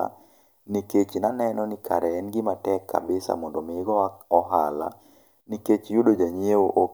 nikech naneno ni kare en gima tek kabisa mondo mi igo ohala nikech yudo ja nyiepo ok